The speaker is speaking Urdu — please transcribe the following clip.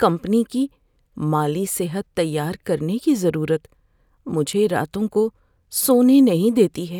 کمپنی کی مالی صحت تیار کرنے کی ضرورت مجھے راتوں کو سونے نہیں دیتی